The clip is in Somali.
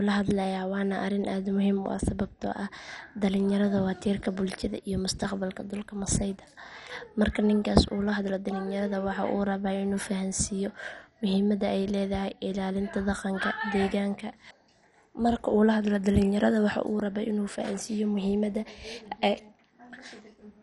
la hadlayaa waana arrin aad muhiim u ah sababtoo ah dhalinyarada waa tiirka bulshada iyo mustaqbalka dhulka masaayda marka ninkaasi uu la hadlo dhalinyarada waxa uu rabaa in uu fahansiiyo muhiimadda ay leedahay ilaalinta